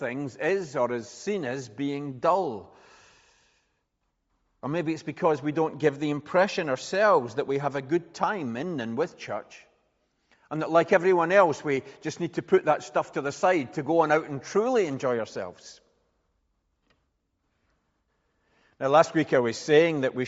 things is or is seen as being dull. Or maybe it's because we don't give the impression ourselves that we have a good time in and with church. And that, like everyone else, we just need to put that stuff to the side to go on out and truly enjoy ourselves. Now, last week I was saying that we